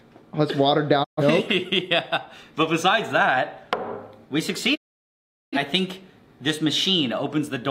Let's oh, water down milk? yeah. But besides that, we succeeded. I think this machine opens the